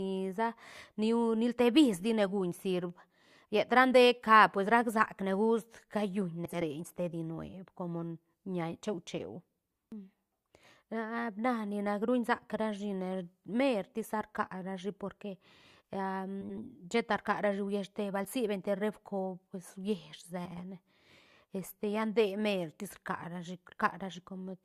nisa ni un nil te bis tine guuñ sirb llet ra deek a pues rac sac ne gust callun ne seiñ stedi nuev como-ña cheu cheu na ni nac ruñ sac rashine mertis sa rcarashi porque sheta rcarashi huiesh te bal sibeñ te reef coob pues huiesh se ne este lla nde mer tis rcarashi- rcarashi como te